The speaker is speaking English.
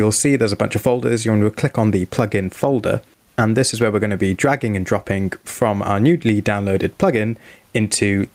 you'll see there's a bunch of folders you want to click on the plugin folder and this is where we're going to be dragging and dropping from our newly downloaded plugin into